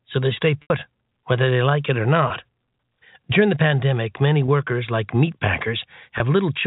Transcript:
so they stay put, whether they like it or not. During the pandemic, many workers, like meatpackers, have little